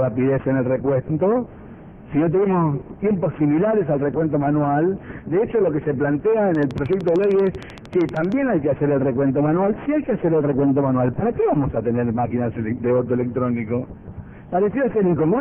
rapidez en el recuento, si no tenemos tiempos similares al recuento manual, de hecho lo que se plantea en el proyecto de ley es que también hay que hacer el recuento manual, si hay que hacer el recuento manual, ¿para qué vamos a tener máquinas de voto electrónico? Pareciera ser este incongruente.